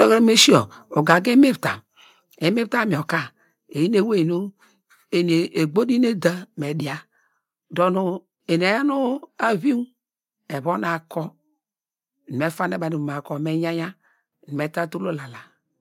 yokuro mu esiyo ugaga inuvram yor ka eyi nu ewey eni egbodin eda me dia dor nu eni eyan nu aviuny evon ako me faane banu ivom ako me yanya me ta tul ulala.